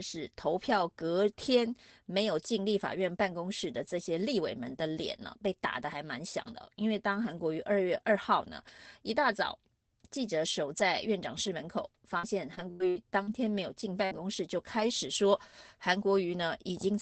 是投票隔天没有进立法院办公室的这些立委们的脸呢，被打的还蛮响的，因为当韩国于二月二号呢，一大早。记者守在院长室门口，发现韩国瑜当天没有进办公室，就开始说韩国瑜呢已经